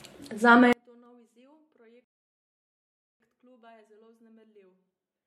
Zame je to nov izziv, projekt kluba je zelo vznemirljiv.